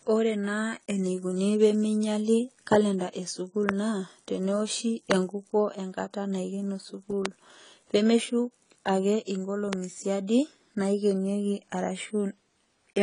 Ore naa eneikoni peeminyiali kalenda esukuul naa tenewoshi enkukuo engata naikeno sukuul, peemeshuk ake inkolongi siadi naikenieki ashu